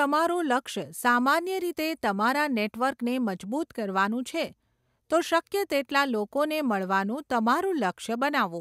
તમારું લક્ષ્ય સામાન્ય રીતે તમારા નેટવર્કને મજબૂત કરવાનું છે, તો શક્ય તેટલા લોકોને મળવાનું તમારું લક્ષ્ય બનાવો.